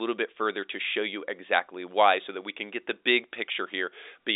little bit further to show you exactly why, so that we can get the big picture here